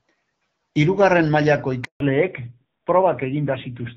Hirugarren mailako ikasleek probak egin behar zituzten.